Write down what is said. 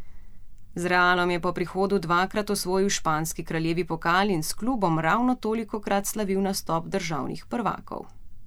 Z Realom je po prihodu dvakrat osvojil španski kraljevi pokal in s klubom ravno tolikokrat slavil naslov državnih prvakov.